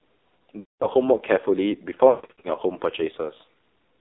homework carefully before making your home purchases